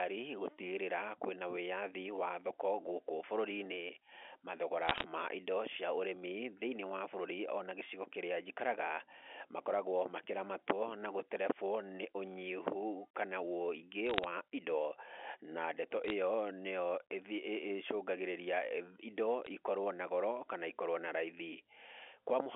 gũtigĩrĩra kwĩna wĩyathi wa thoko gũkũ bũrũrini, mathogora ma indo cia ũrĩmi thĩinĩ wa bũrũri ona gĩcigo kĩrĩa njikaraga makoragwo makĩramatwo na gũterebwo nĩ ũnyihu kana ũingĩ wa indo, na ndeto ĩyo nĩyo ĩcũngagĩrĩria indo ikorwo na goro kana ikorwo na raithi. Kwa